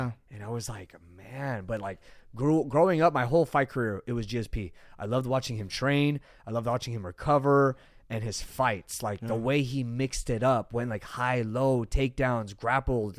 me. And I was like, man, but like grew, growing up, my whole fight career, it was GSP. I loved watching him train. I loved watching him recover and his fights, like yeah. the way he mixed it up, went like high, low, takedowns, grappled,